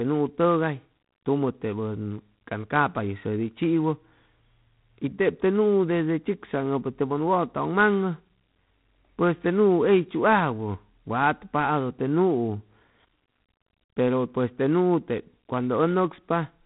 nuu tʉgay tumʉ tep ʉn can capay'is ʉdiy chiwʉ y tep te nuu desde chiczaŋ tep ʉn wʉtaʉŋmaŋʉ pues te nuu heychu ajwʉ wat mapʉ te nuu pero pues te nuu tep cuando ʉ nʉcspa